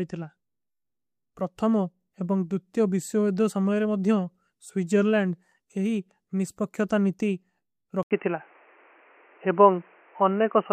ତିଲା ପ୍ରତ୍ଥମୋଂ ଏବଂଗ ଦୁତ୍ଯୋ। ଵିଶ୍ଯୋଵେଦ୍ଯୋ ସମଯରେ ମଦ୍ଯୋଂ ସ୍ଵୀଜରଲୈଂଡ ଯହୀ ନିସ୍ପକ୍ଯୋତା ନିତି। ରଖୀ ତିଲା ଏବଂଗ ଅନ୍ଯ କୋ